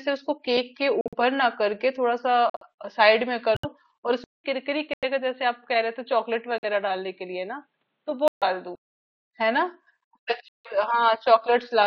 जैसे उसको केक के ऊपर ना करके थोड़ा सा साइड में करूँ और उसमें किरकिरी की जगह जैसे आप कह रहे थे चॉकलेट वगैरह डालने के लिए ना तो वो डाल दूँ है ना बच्चे हाँ चॉकलेट्स